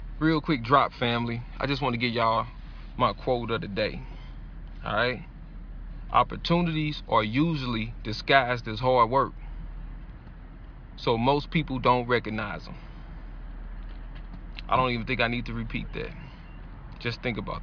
real quick drop family i just want to get y'all my quote of the day all right opportunities are usually disguised as hard work so most people don't recognize them i don't even think i need to repeat that just think about